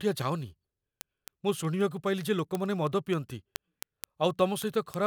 ଯାଅନି । ମୁଁ ଶୁଣିବାକୁ ପାଇଲି ଯେ ଲୋକମାନେ ମଦ ପିଅନ୍ତି, ଆଉ ତମ ସହିତ ଖରାପ